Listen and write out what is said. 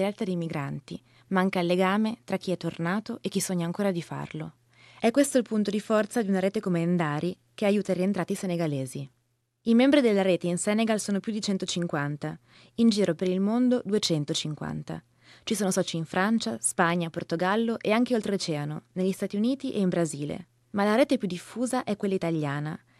diretta dei migranti, manca il legame tra chi è tornato e chi sogna ancora di farlo. È questo il punto di forza di una rete come Endari che aiuta i rientrati senegalesi. I membri della rete in Senegal sono più di 150, in giro per il mondo 250. Ci sono soci in Francia, Spagna, Portogallo e anche oltreoceano, negli Stati Uniti e in Brasile. Ma la rete più diffusa è quella italiana,